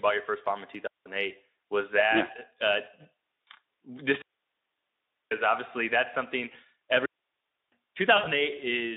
bought your first farm in 2008. Was that yeah. uh, just because obviously that's something everyone 2008 is